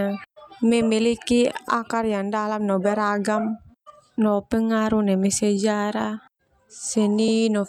ah memiliki akar yang dalam no beragam no pengaruh neme sejarah, seni, no